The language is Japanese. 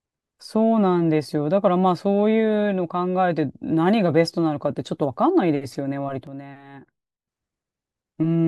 そうなんですよ。だからまあそういうの考えて何がベストなのかってちょっとわかんないですよね、割とね。うー